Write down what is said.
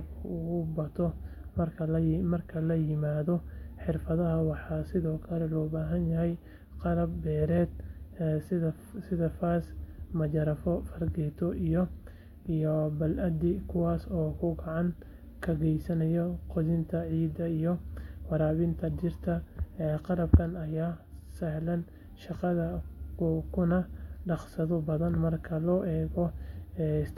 uu u bato marka laga yimaado xirfadaha waxaa sidoo kale loo baahan yahay qalab beereed sida faas majarafad fargeeto iyo baaldi kuwaas oo gacan ka geysanaya qodista ciidda iyo waraabinta dhirta qalabkan ayaa sahlaya shaqada kuna dhakhso badan marka loo eego